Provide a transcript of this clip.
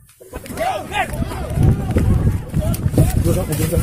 Go, go,